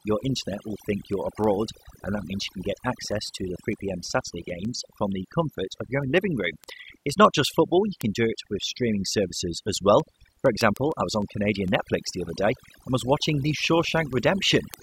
your internet will think you're abroad, and that means you can get access to the 3 pm Saturday games from the comfort of your own living room. It's not just football, you can do it with streaming services as well. For example, example, I was on Canadian Netflix the other day and was watching The Shawshank Redemption.